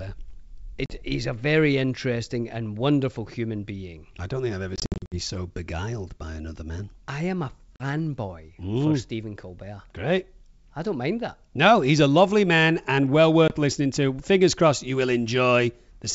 It, he's a very interesting and wonderful human being. I don't think I've ever seen you be so beguiled by another man. I am a fanboy mm. for Stephen Colbert. Great. I don't mind that. No, he's a lovely man and well worth listening to. Fingers crossed you will enjoy the